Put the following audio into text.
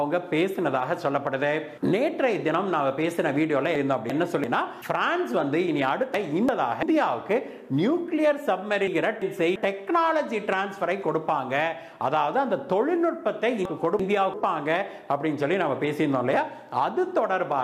அவங்க பேசினதாக சொல்லப்படுது நேற்றைய தினம் நாம் பேசின வீடியோவில் என்ன சொல்லியிருந்தோம் அப்படின்னா பிரான்ஸ் வந்து இனி அடுத்ததாக இந்தியாவுக்கு நியூக்ளியர் சப்மரின் செய்கிற டெக்னாலஜி டிரான்ஸ்ஃபரை கொடுப்பாங்க கொடுப்பாங்க அதாவது அந்த தொழில்நுட்பத்தை இந்தியாவுக்கு கொடுப்பாங்க அப்படின்னு சொல்லி நம்ம பேசியிருந்தோம் இல்லையா அது தொடர்பாக